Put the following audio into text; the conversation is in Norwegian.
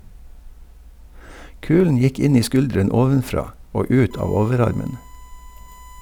Kulen gikk inn i skulderen ovenfra og ut av overarmen.